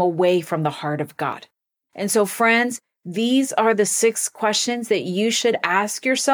away from the heart of God. And so, friends, these are the six questions that you should ask yourself